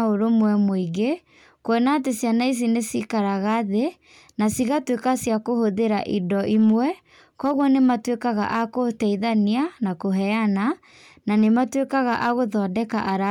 ũrũmwe mũingĩ, kũona atĩ ciana ici nĩcikaraga thĩ, na cigatuĩka cia kũhũthĩra indo imwe, koguo nĩ matuĩkaga a gũteithania na kuheana na nĩ matuĩkaga a gũthondeka